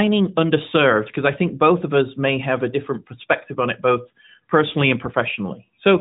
underserved, because I think both of us may have a different perspective on it, both personally and professionally. So,